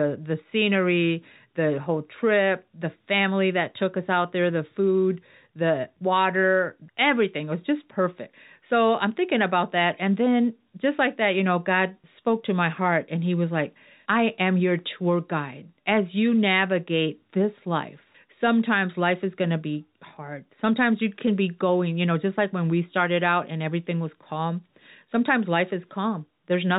the the scenery the whole trip the family that took us out there the food the water everything it was just perfect so i'm thinking about that and then just like that you know god spoke to my heart and he was like i am your tour guide as you navigate this life sometimes life is going to be hard. Sometimes you can be going, you know, just like when we started out and everything was calm. Sometimes life is calm. There's